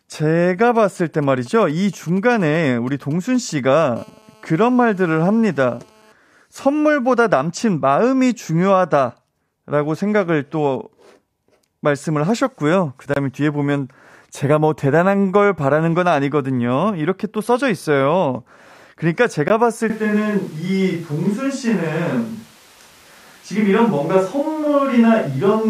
제가 봤을 때 말이죠. 이 중간에 우리 동순 씨가 그런 말들을 합니다. 선물보다 남친 마음이 중요하다라고 생각을 또 말씀을 하셨고요. 그 다음에 뒤에 보면 제가 뭐 대단한 걸 바라는 건 아니거든요. 이렇게 또 써져 있어요. 그러니까 제가 봤을 때는 이 동순 씨는 지금 이런 뭔가 선물이나 이런